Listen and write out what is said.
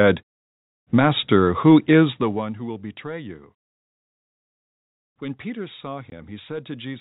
said, Master, who is the one who will betray you? When Peter saw him, he said to